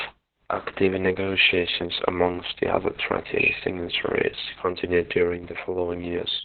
Active negotiations amongst the other treaty signatories continued during the following years.